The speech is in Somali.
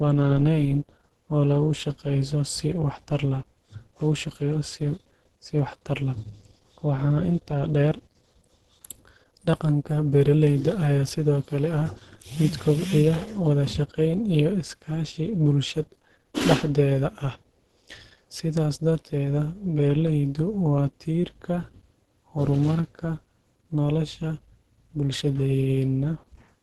loogu shaqeeya si wax tar Lah, mid kordiya is kaashi bulsho dexdeeda, waa tiirka hor marka nolosha bulshadeena.